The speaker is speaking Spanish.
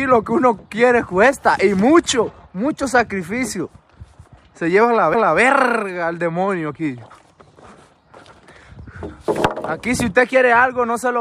lo que uno quiere cuesta y mucho, mucho sacrificio. Se lleva la verga al demonio aquí. Aquí si usted quiere algo no se lo